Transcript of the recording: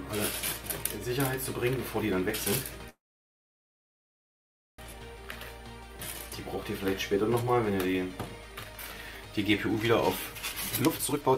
alle in Sicherheit zu bringen, bevor die dann weg sind. Die braucht ihr vielleicht später nochmal, wenn ihr die, die GPU wieder auf Luft zurückbaut.